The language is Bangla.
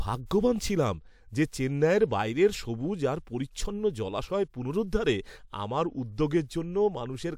ভাগ্যবান ছিলাম যে চেন্নাইয়ের বাইরের সবুজ আর পরিচ্ছন্ন জলাশয় পুনরুদ্ধারে আমার উদ্যোগের জন্য মানুষের